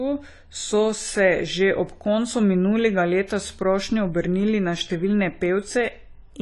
so se že ob koncu minulega leta s prošnjo obrnili na številne pevce